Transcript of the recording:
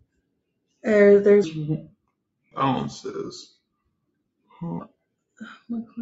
there, there's ounces. Look